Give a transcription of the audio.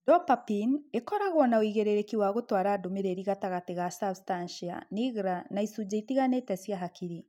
Dopapine ĩkoragwo na ũigĩrĩrĩki wa gũtwara ndũmĩrĩri gatagatĩ ga substantia nigra na icunjĩ itiganĩte cia hakiri